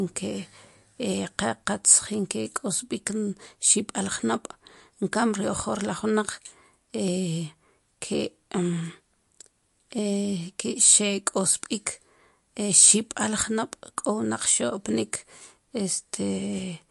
ke qa qatz jin ki' k'osb'ik xib'al jnab' enkam ri ojor laj wnaq xe k'sb'ik xib'al jnab' k'o wnaq xopnik' este